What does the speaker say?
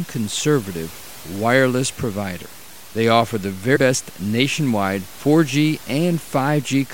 conservative wireless provider. They offer the very best nationwide 4G and 5G